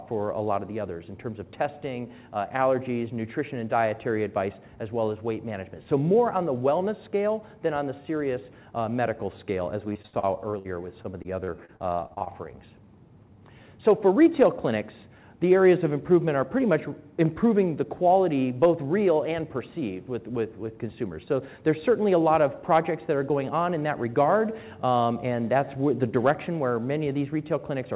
for a lot of the others in terms of testing, uh, allergies, nutrition and dietary advice, as well as weight management. So more on the wellness scale than on the serious uh, medical scale, as we saw earlier with some of the other uh, offerings. So for retail clinics, the areas of improvement are pretty much improving the quality, both real and perceived, with, with, with consumers. So there's certainly a lot of projects that are going on in that regard, um, and that's the direction where many of these retail clinics are